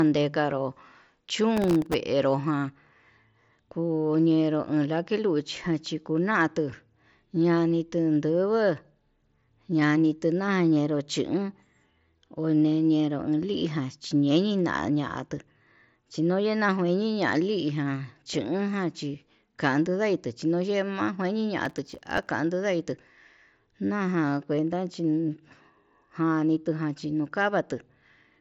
nekanro chún venró ján, kuñenro uun lakeluchi ján chí kunatu uu ñani tunduvuu, ñane tuna'a chenru chún oneñenro lingan chí ñeñi ñañatuu chiloyena njuiniya linján chunjan chí kandunda chinoyema njueni ñati chi akanduu nadi tuu, naján cuenta chí naji tunaji uun kavatuu